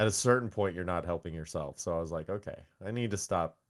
a certain point you're not helping yourself. So I was like, okay, I need to stop.